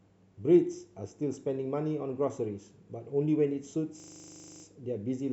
Brits are still spending money on groceries but only when it suits their busy